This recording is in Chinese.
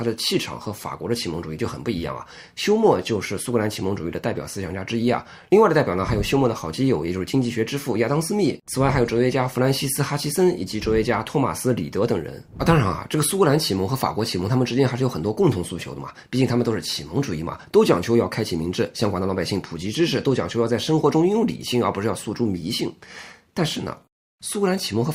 的气场和法国的启蒙主义就很不一样啊。休谟就是苏格兰启蒙主义的代表思想家之一啊。另外的代表呢，还有休谟的好基友，也就是经济学之父亚当斯密。此外，还有哲学家弗兰西斯哈奇森以及哲学家托马斯里德等人啊。当然啊，这个苏格兰启蒙和法国启蒙，他们之间还是有很多共同诉求的嘛。毕竟他们都是启蒙主义嘛，都讲究要开启民智，向广大老百姓普及知识，都讲究要在生活中运用理性，而不是要诉诸迷信。但是呢。苏格兰启蒙和